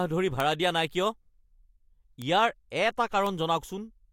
মাহ ধৰি ভাড়া দিয়া নাই কিয়? ইয়াৰ এটা কাৰণ জনাওকচোন।